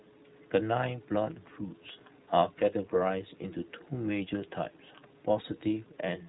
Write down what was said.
canine blood groups are categorised into two major types positive and